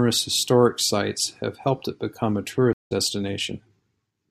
historic sites have helped it become a tourist destination.